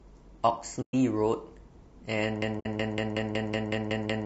Oxley Road and